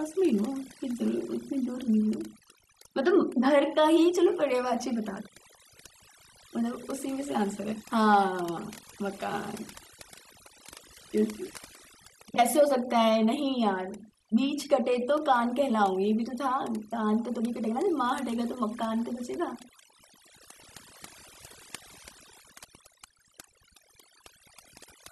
पास में ही हो उतनी जरूर उतनी दूर नहीं हो मतलब घर का ही चलो पर्यायवाची बता दो मतलब उसी में से आंसर है हाँ मकान क्योंकि कैसे हो सकता है नहीं यार बीच कटे तो कान कहलाऊं ये भी तो था कान तो तभी कटेगा ना जब माँ हटेगा तो मकान तो बचेगा